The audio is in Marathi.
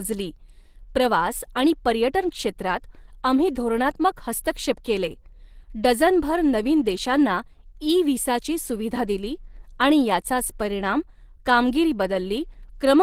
समजली, प्रवास आणि पर्यटन क्षेत्रात आम्ही धोरणात्मक हस्तक्षेप केले, डझनभर नवीन देशांना ई व्हिसाची सुविधा देिली आणि याचाच परिणाम, कामगिरी बदलली,